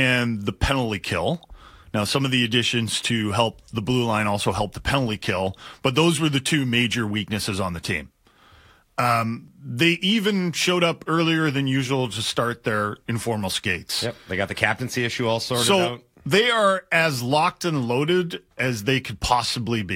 and the penalty kill. Now, some of the additions to help the blue line also help the penalty kill, but those were the two major weaknesses on the team. Um, they even showed up earlier than usual to start their informal skates. Yep, they got the captaincy issue all sorted so out. They are as locked and loaded as they could possibly be,